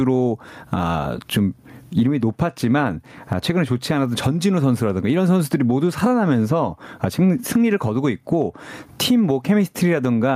아 좀 이름이 높았지만 아 최근에 좋지 않았던 전진우 선수라든가 이런 선수들이 모두 살아나면서 아 승리를 거두고 있고 팀 뭐 케미스트리라든가